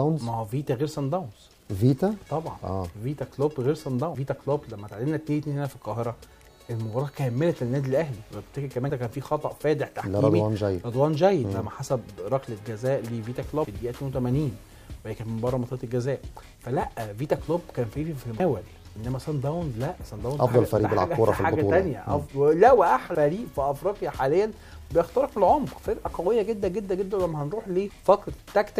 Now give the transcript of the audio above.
داونز؟ ما هو فيتا غير سان داونز فيتا؟ طبعا آه. فيتا كلوب غير سان داونز، فيتا كلوب لما تعادلنا 2 2 هنا في القاهرة المباراة كملت للنادي الاهلي، بفتكر كمان ساعتها كان في خطأ فادح تحكيمي رضوان جاي رضوان جاي لما حسب ركلة جزاء لفيتا كلوب في الدقيقة 82 وهي كانت من بره منطقه الجزاء فلا فيتا كلوب كان في في المتناول انما سان داونز لا سان داونز افضل فريق بيلعب كوره في, البطوله حاجه تانية لا واحلى فريق في افريقيا حاليا بيخترق العمق فرقه قويه جدا جدا جدا لما هنروح لفقره التاكتكس